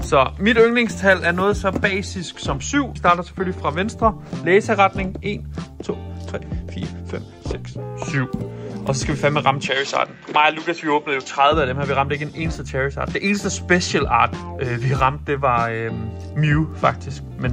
Så mit yndlingstal er noget så basisk som 7. Starter selvfølgelig fra venstre. Læseretning 1, 2, 3, 4, 5, 6, 7. Og så skal vi fandme ramme Cherry Sarten. Mig og Lukas, vi åbnede jo 30 af dem her. Vi ramte ikke en eneste Cherry Sart. Det eneste special art, øh, vi ramte, det var øh, Mew, faktisk. Men